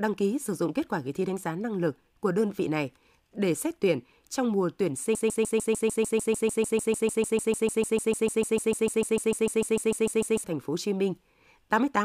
đăng ký sử dụng kết quả kỳ thi đánh giá năng lực của đơn vị này để xét tuyển trong mùa tuyển sinh Thành phố Hồ Chí Minh, 88